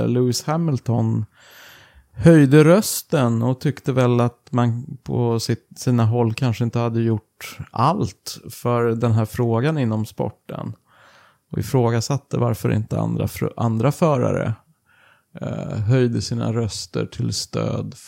eh, Lewis Hamilton höjde rösten och tyckte väl att man på sitt, sina håll kanske inte hade gjort allt för den här frågan inom sporten. Och ifrågasatte varför inte andra, andra förare eh, höjde sina röster till stöd